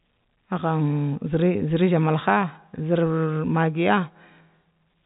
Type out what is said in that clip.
azan zor idzamalaha zər maggiya